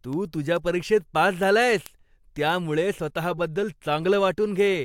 तू तुझ्या परीक्षेत पास झालायस, त्यामुळे स्वतःबद्दल चांगलं वाटून घे.